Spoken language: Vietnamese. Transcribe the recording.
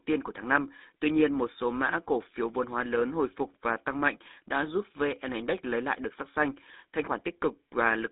tiên của tháng 5. Tuy nhiên, một số mã cổ phiếu vốn hóa lớn hồi phục và tăng mạnh đã giúp VN Index lấy lại được sắc xanh. Thanh khoản tích cực và lực